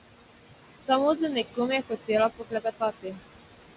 Samo z nekom je hotela poklepetati.